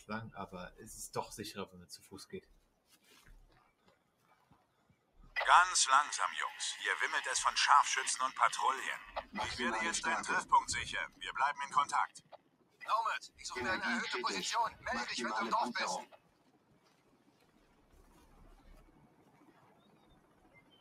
lang, aber es ist doch sicherer, wenn man zu Fuß geht. Ganz langsam, Jungs. Hier wimmelt es von Scharfschützen und Patrouillen. Ich werde jetzt deinen Treffpunkt sichern. Wir bleiben in Kontakt. Nomad, ich suche eine erhöhte Position. Melde dich, wenn du im Dorf bist.